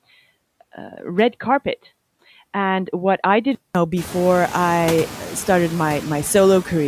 uh, red carpet, and what I didn't know before I uh, started my my solo career